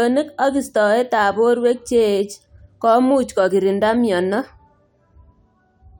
ak istoet ab borwek cheech komuch kokirinda mnyenot.